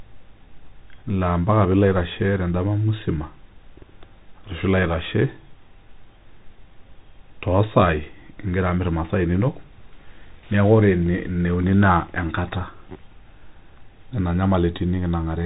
la mpaka pilo aitashe tedama musima ashu ilo aitashe tosaai igira amir imasaa inonok, neeku ore eneuni naa enkata. Nena nyamalitin nikinang'are